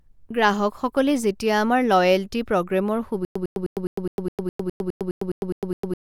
গ্ৰাহকসকলে যেতিয়া আমাৰ লয়েল্টী প্ৰগ্ৰেমৰ সুবিধা